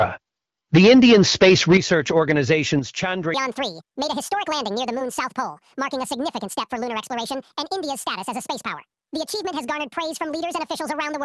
The Indian Space Research Organization's Chandrayaan-3 made a historic landing near the moon's south pole, marking a significant step for lunar exploration and India's status as a space power. The achievement has garnered praise from leaders and officials around the